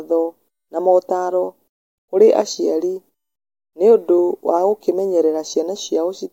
na mataro, kũrĩ aciari, nĩ ũndũ wa gũkĩmenyerera ciana ciao